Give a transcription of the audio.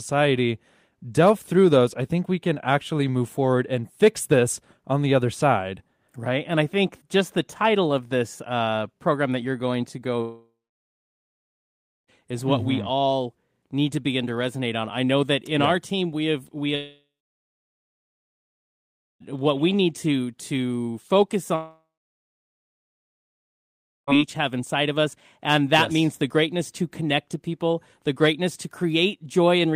society delve through those, I think we can actually move forward and fix this on the other side. Right. And I think just the title of this uh, program that you're going to go is what mm-hmm. we all need to begin to resonate on. I know that in yeah. our team we have we what we need to to focus we each have inside of us and that yes. means the greatness to connect to people the greatness to create joy in